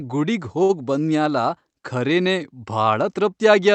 ಗುಡಿಗ್ ಹೋಗ್ ಬಂದ್ ಮ್ಯಾಲ ಖರೇನೇ ಭಾಳ ತೃಪ್ತ್ಯಾಗ್ಯಾದ.